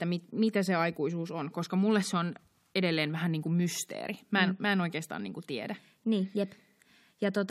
mit, mitä se aikuisuus on, koska mulle se on edelleen vähän niin kuin mysteeri. Mä en, mm. mä en oikeastaan niin kuin tiedä. Niin, jep. Ja tota,